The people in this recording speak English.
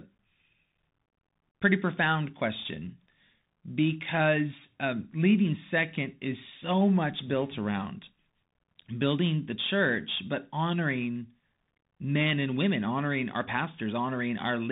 pretty profound question because um, leading second is so much built around building the church, but honoring men and women, honoring our pastors, honoring our